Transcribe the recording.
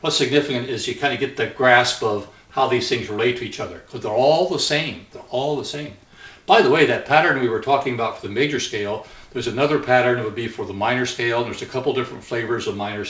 What's significant is you kind of get the grasp of how these things relate to each other, because they're all the same, they're all the same. By the way, that pattern we were talking about for the major scale, there's another pattern that would be for the minor scale, and there's a couple different flavors of minor